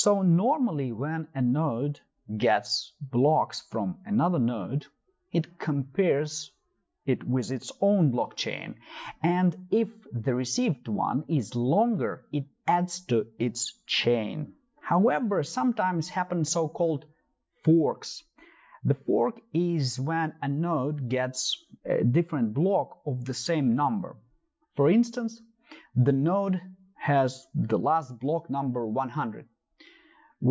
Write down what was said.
So normally when a node gets blocks from another node, it compares it with its own blockchain. And if the received one is longer, it adds to its chain. However, sometimes happen so-called forks. The fork is when a node gets a different block of the same number. For instance, the node has the last block number 100